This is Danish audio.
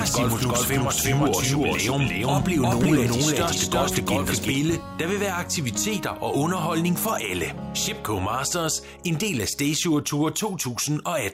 Simons Golfklubs 25 års jubilæum, oplev nogle af de største golflegender spille, der vil være aktiviteter og underholdning for alle. Shipco Masters, en del af Stage Tour 2018.